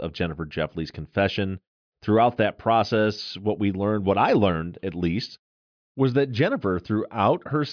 of Jennifer Jeffley's confession. Throughout that process, what we learned, what I learned at least, was that Jennifer, throughout her